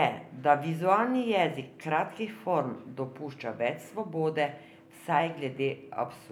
da vizualni jezik kratkih form dopušča več svobode, vsaj glede